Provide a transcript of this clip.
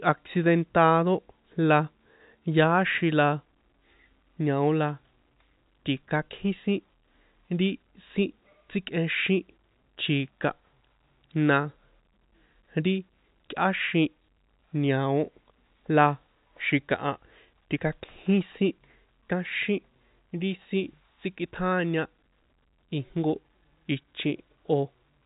Accidentado la yaáxin la ñao la tikákjin sin ri sin tsíkꞌexín chika na ri yꞌáxin niao la xi̱kaha tikakjin sin káxin ri sin tsikꞌitjaña ijnko ichin o̱